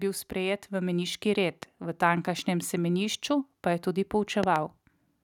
bil sprejet v meniški red, v tamkajšnjem semenišču pa je tudi poučeval.